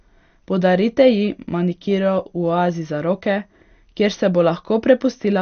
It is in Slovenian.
Podarite ji manikiro v oazi za roke, kjer se bo lahko prepustila